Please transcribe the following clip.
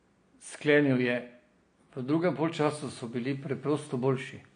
Sklenil je: "V drugem polčasu so bili preprosto boljši.